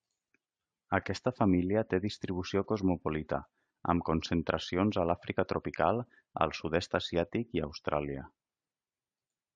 Aquesta família té distribució cosmopolita, amb concentracions a l'Àfrica tropical, al sud-est asiàtic i Austràlia.